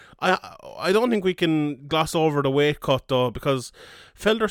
I I don't think we can gloss over the weight cut though, because Felder